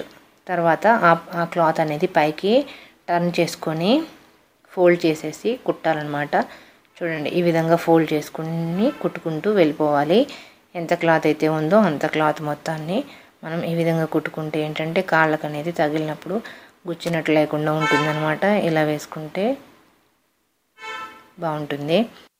తర్వాత ఆ క్లాత్ అనేది పైకి టర్న్ చేసుకొని ఫోల్డ్ చేసేసి కుట్టాలన్నమాట చూడండి ఈ విధంగా ఫోల్డ్ చేసుకుని కుట్టుకుంటూ వెళ్ళిపోవాలి ఎంత క్లాత్ అయితే ఉందో అంత క్లాత్ మొత్తాన్ని మనం ఈ విధంగా కుట్టుకుంటే ఏంటంటే కాళ్ళకు అనేది తగిలినప్పుడు గుచ్చినట్టు లేకుండా ఉంటుందన్నమాట ఇలా వేసుకుంటే బాగుంటుంది